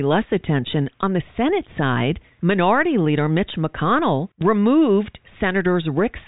less attention, on the Senate side, Minority Leader Mitch McConnell removed Senators Rick